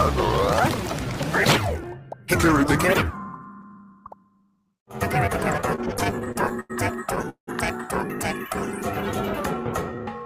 Hitler the cat. Mama's,